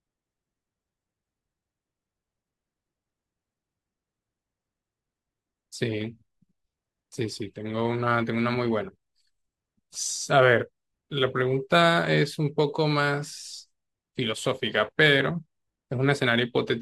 Sí, sí, sí, tengo una, tengo una muy buena. S- A ver, la pregunta es un poco más filosófica, pero es un escenario hipotético